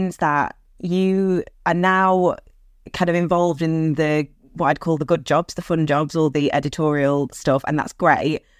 that you are now kind of involved in the, what I'd call the good jobs, the fun jobs, all the editorial stuff. And that's great.